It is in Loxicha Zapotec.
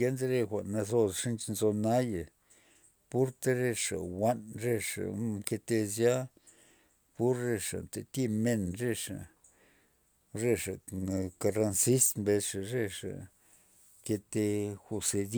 ngenta re jwa'n nazosa ze nzo naya purta re xa jwa'n rexa nkete zya pur re xa ntati men rexa, rexa karanzis mbesxa rexa nkete jusadiya